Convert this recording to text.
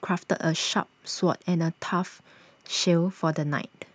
crafted A sharp sword and A tough shield for the knight